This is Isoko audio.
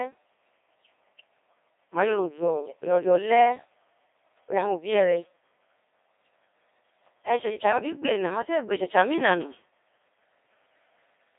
mare vo ro ole hayo ha ubi ere esie mabi abe mi na na